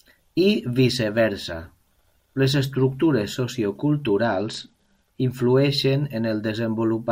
I viceversa: les estructures socioculturals influeixen en el desenvolupament